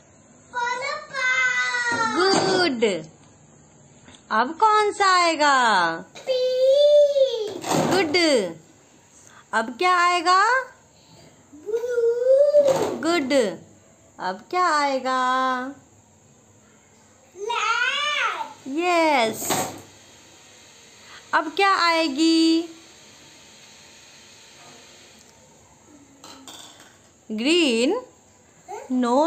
Good अब कौन सा आएगा गुड अब क्या आएगा गुड अब क्या आएगा यस yes. अब क्या आएगी green no